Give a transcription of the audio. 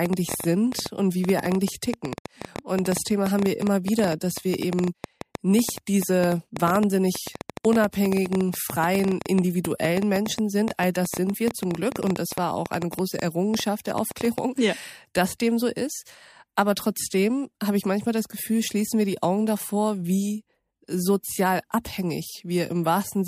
eigentlich sind und wie wir eigentlich ticken. Und das Thema haben wir immer wieder, dass wir eben nicht diese wahnsinnig unabhängigen, freien, individuellen Menschen sind. All das sind wir zum Glück und das war auch eine große Errungenschaft der Aufklärung, ja. dass dem so ist. Aber trotzdem habe ich manchmal das Gefühl, schließen wir die Augen davor, wie sozial abhängig wir im wahrsten